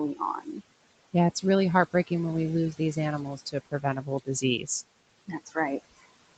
on. Yeah, it's really heartbreaking when we lose these animals to preventable disease. That's right.